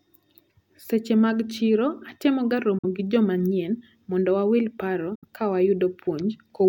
Seche mag chiro, atemoga romo gi jomanyien mondo wawil paro ka ayudo puonj